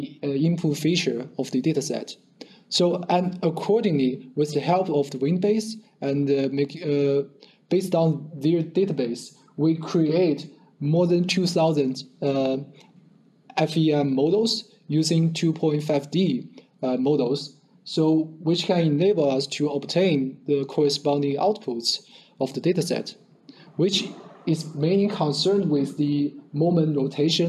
uh, input feature of the dataset. So, and accordingly, with the help of the Windbase and uh, make, uh, based on their database, we create more than 2,000 uh, FEM models using 2.5D uh, models, so which can enable us to obtain the corresponding outputs of the dataset, which is mainly concerned with the moment rotation